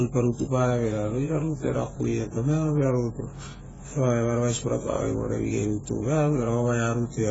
riipa rutu para veira era koueto. Vearovira rutu, evaia vearo vaisi purapa voi vore vigei rutu pa. Vearo vira ovaia rutu ia